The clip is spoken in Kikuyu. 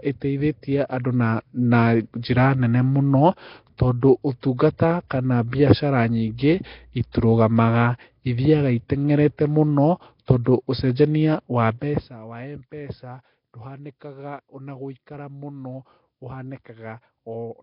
ĩteithĩtie andũ na njĩra nene mũno tondũ ũtungata kana mbiacara nyingĩ itirũgamaga no ithiaga iteng'erete mũno tondũ ũcenjania wa mbeca wa M-Pesa ndũhanĩkaga na gũikara mũno ũhanĩkaga o